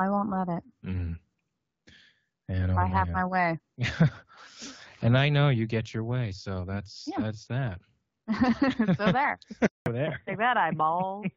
I won't let it. Mm. And oh, I have my way. and I know you get your way, so that's yeah. that's that. so there. there. Take that eyeballs.